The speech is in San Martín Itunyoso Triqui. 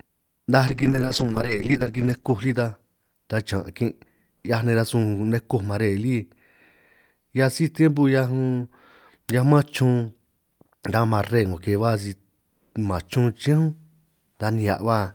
'naj riki nej rasun mare lí ta riki nej koj lí ta, ta xiñan' kin' 'hiaj nej rasun koj mare lí 'hiaj sij tiempo 'hiaj unn, hiaj man chun ta mare 'ngo ke hua si man chun chiñánj únj, ta nihia' ba